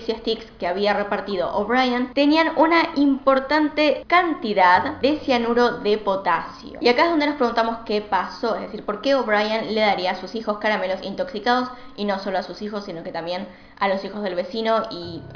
Sticks que había repartido O'Brien tenían una importante cantidad de cianuro de potasio. Y acá es donde nos preguntamos qué pasó, es decir, por qué O'Brien le daría a sus hijos caramelos intoxicados y no solo a sus hijos, sino que también a los hijos del vecino y